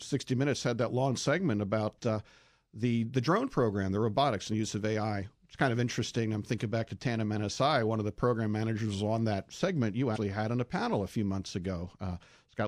60 Minutes had that long segment about uh, the the drone program, the robotics and use of AI it's kind of interesting. I'm thinking back to Tandem NSI. One of the program managers on that segment you actually had on a panel a few months ago, uh, Scott